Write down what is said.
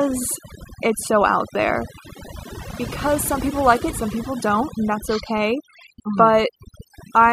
it's so out there because some people like it, some people don't, and that's okay. Mm-hmm. But